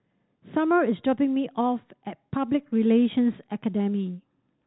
Summer is dropping me off at Public Relations Academy